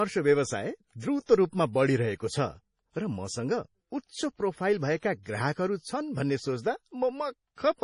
व्यवसाय द्रुत रूपमा बढिरहेको छ र मसँग उच्च प्रोफाइल भएका ग्राहकहरू छन् भन्ने सोच्दा म मक्ख